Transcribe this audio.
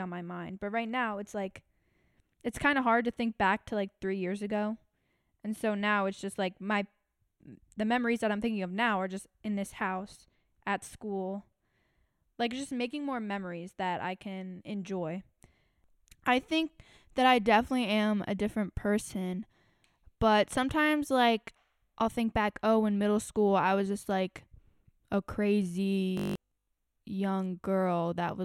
on my mind. But right now it's like it's kind of hard to think back to like 3 years ago. And so now it's just like my the memories that I'm thinking of now are just in this house, at school. Like just making more memories that I can enjoy. I think that I definitely am a different person, but sometimes like I'll think back, oh, in middle school, I was just like a crazy young girl that was